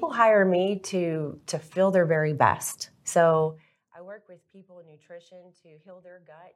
hire me to, to feel their very best. So I work with people in nutrition to heal their gut,